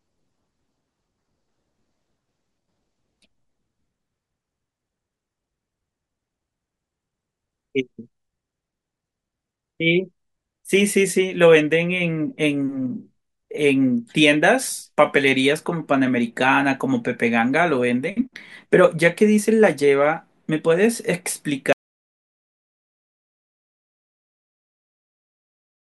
Sí, Sí, sí, sí, lo venden en, en, en tiendas, papelerías como Panamericana, como Pepe Ganga, lo venden. Pero ya que dices la lleva, ¿me puedes explicar